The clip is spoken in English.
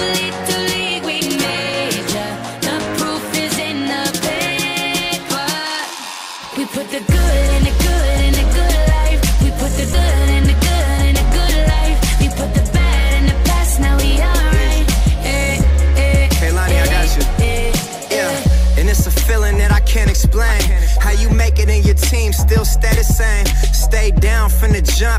league we The proof is in the paper. We put the good in the good in the good. explain how you make it in your team still stay the same. Stay down from the jump